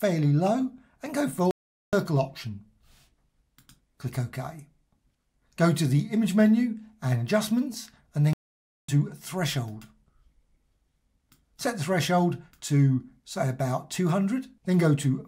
fairly low and go for circle option. Click OK. Go to the image menu and adjustments and then to threshold. Set the threshold to say about 200, then go to